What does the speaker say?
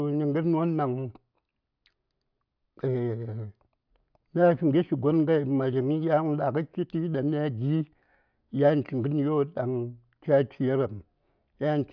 nə gərwon daŋ mya fi gəshi gon ŋai mariŋ yan la:gə kitti daŋ mya gi yan chi gərwon daŋ mya chiyarəm yan chi